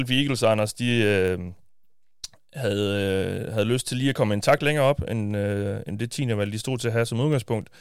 Eagles, Anders. De øh, havde, øh, havde lyst til lige at komme en tak længere op, end, øh, end det 10. valg, de stod til at have som udgangspunkt.